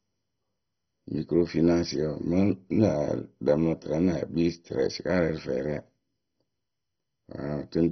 mikɨrofinaŋsɨyǝ wǝǝ mɨ ŋ́ nǝǝ lǝmɨ tɨrɛ ŋ́ nee kpii tɨrɛ sɩkayǝ rɛ rɨ fɛɛwǝ rɛ. Tɨŋtǝǝwǝ